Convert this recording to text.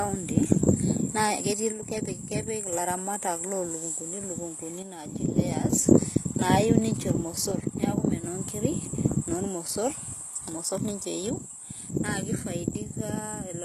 county naa kepik iltung'anak ilukunguni naaji layers ,naayiu ninche irmosor. neeku ime inoo nkiri, irmosor ninche eyiu, naa kifaidika